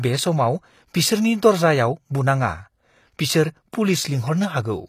बे समाव बिसोरनि दर्जाआव बुनाङा। बिसोर पुलिस लिंहरनो हागौ!